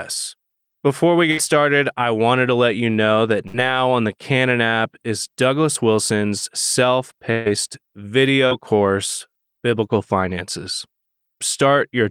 Press. Before we get started, I wanted to let you know that now on the Canon app is Douglas Wilson's self paced video course, Biblical Finances. Start your